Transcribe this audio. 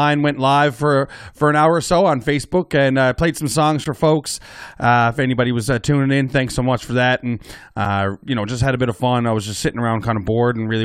went live for for an hour or so on Facebook, and uh, played some songs for folks. Uh, if anybody was tuning in, thanks so much for that. And you know, just had a bit of fun. I was just sitting around, kind of bored, and really